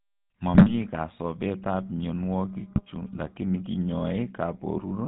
Momii kasobeet ab mionwokikchu lakini kinyoee kaborunoik